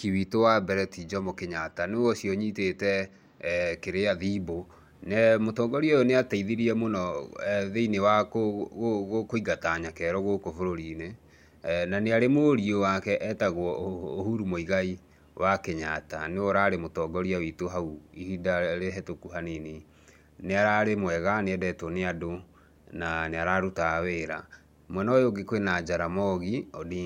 witũ wa mbere ti Njomo Kenyatta, nĩwe ũcio ũnyitĩte kĩrĩa- thimbũ. Mũtongoria ũyũ nĩ ateithirie mũno thĩiniĩ wa kũigata nyakerũ gũku bũrũri-nĩ, na nĩ arĩ mũriũ wake etagwo Ũhuru mũigai wa Kenyatta, nĩwe ũrarĩ mũtongoria witũ hau ihinda rĩhetũku haniani. Nĩ araĩ mwega ,nĩ endetwo nĩ andũ na nĩ ararutaga wĩra. Mwena ũyũ ũngĩ kwĩna Njaramogi